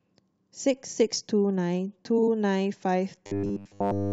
six six two nine two nine five three four